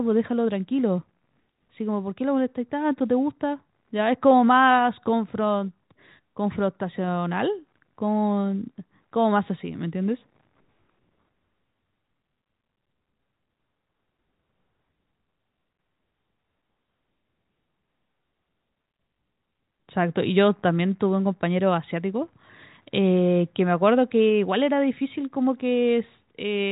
pues déjalo tranquilo. Así como, ¿por qué lo molestáis tanto? ¿Te gusta? Ya es como más confrontacional confrontacional, como, como más así, ¿me entiendes? Exacto, y yo también tuve un compañero asiático eh, que me acuerdo que igual era difícil como que es- eh,